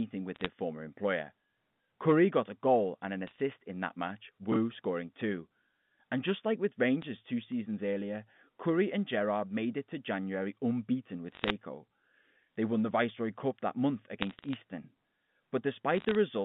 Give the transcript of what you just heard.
meeting with their former employer. Currie got a goal and an assist in that match, Wu scoring two. And just like with Rangers two seasons earlier, Currie and Gerrard made it to January unbeaten with Seiko. They won the Viceroy Cup that month against Eastern. But despite the results,